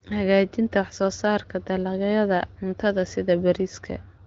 Hagaajinta wax soo saarka dalagyada cuntada sida bariiska.